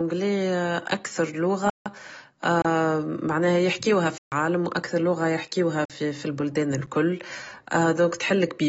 اللونجلي أكثر لغة ااا معناها يحكيوها في العالم وأكثر لغة يحكيوها في البلدان الكل ااا ذوك تحلك